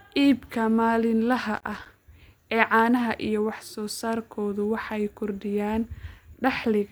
iibka maalinlaha ah ee caanaha iyo wax soo saarkoodu waxay kordhiyaan dakhliga